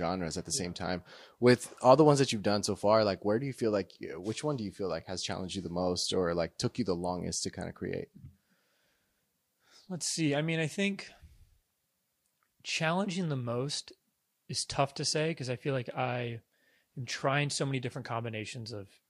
genres at the yeah. same time. With all the ones that you've done so far, like where do you feel like uh, which one do you feel like has challenged you the most or like took you the longest to kind of create? Let's see. I mean, I think challenging the most is tough to say because I feel like I am trying so many different combinations of